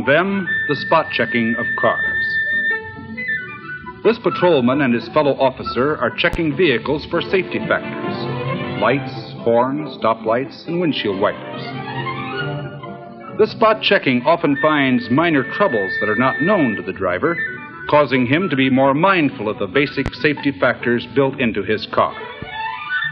them, the spot checking of cars. This patrolman and his fellow officer are checking vehicles for safety factors lights, horn, stoplights, and windshield wipers. The spot checking often finds minor troubles that are not known to the driver, causing him to be more mindful of the basic safety factors built into his car.